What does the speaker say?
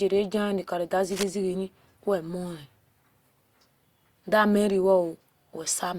agerevengaziezieni wekimoni damiro wesimi